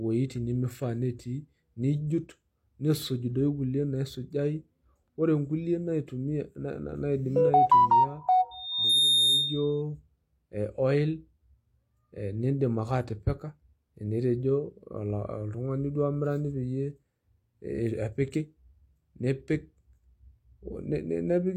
iweiting' nimifaa netii. Nijut, nisuj doi kulie naisujayu, ore nkulie naitumia naidimi nai aitumia intokiting' naijo oil ,nidim ake atipika, tenetejo oltung'ani duo olamirani peyie epiki, nipik. Nepiki